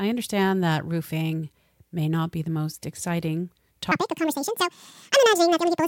I understand that roofing may not be the most exciting topic of conversation. So I'm imagining that the only people